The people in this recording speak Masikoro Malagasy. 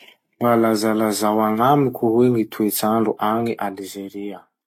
Mba lazalazao agnamiko hoe gny toetsandro agny Alzeria?